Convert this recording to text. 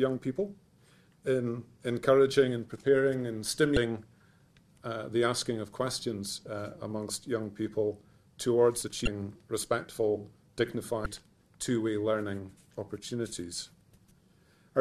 young people in encouraging and preparing and stimulating uh, the asking of questions uh, amongst young people towards achieving respectful, dignified, two-way learning opportunities. Our